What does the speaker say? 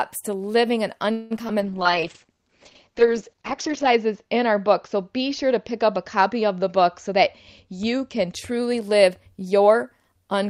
to living an uncommon life there's exercises in our book, so be sure to pick up a copy of the book so that you can truly live your